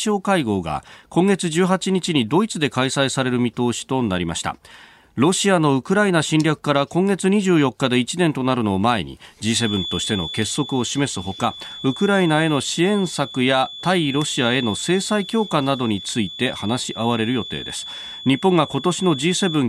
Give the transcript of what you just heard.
相会合が今月18日にドイツで開催される見通しとなりましたロシアのウクライナ侵略から今月24日で1年となるのを前に G7 としての結束を示すほかウクライナへの支援策や対ロシアへの制裁強化などについて話し合われる予定です日本が今年の G7